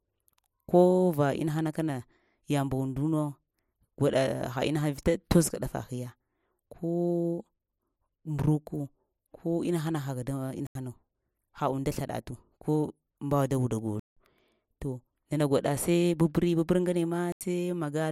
ko va inahana kana yaŋ'b unnduna gwaɗa ha inaha vita tozə ka ɗafa hiya ko mburuku ko inahana haka da ma inahanu ha und da slaɗatu ko mbawa da wudda golo, to nana gwaɗa sai babəri, babew ŋgane ma sai magalo